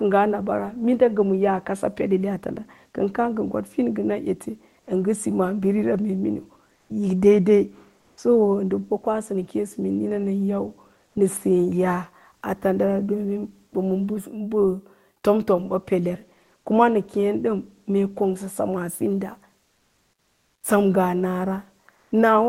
ngə káá ngə gwat fin ngə na ete, ə ngə si maabirira, yi daidai so, ndə bo kwasə na kéésə mee niina nən yausə nə séé ya'a a tandawa, mee aɓa ma mbə tomtomɓa peler, nə kéén ɗana yi sem ngaa na ra. Nawá